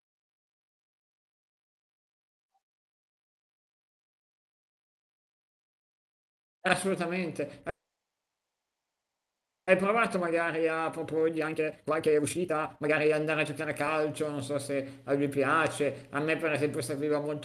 Assolutamente. Hai provato magari a proporgli anche qualche uscita, magari andare a giocare a calcio, non so se a lui piace. A me, per esempio, serviva molto